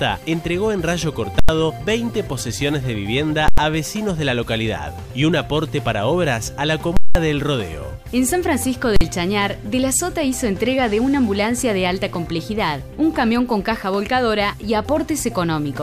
entregó en rayo cortado 20 posesiones de vivienda a vecinos de la localidad y un aporte para obras a la comuna del Rodeo. En San Francisco del Chañar, De la Sota hizo entrega de una ambulancia de alta complejidad, un camión con caja volcadora y aportes económicos.